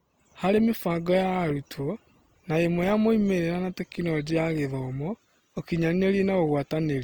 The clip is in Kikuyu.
Harĩ mĩbango ya arutwo, na ĩmwe ya moimĩrĩra na Tekinoronjĩ ya Gĩthomo, ũkinyanĩria na ũgwatanĩri.